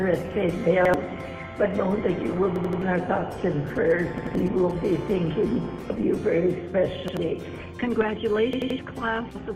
at St. Ben but know that you will be in our thoughts and prayers and we will be thinking of you very specially. Congratulations, class of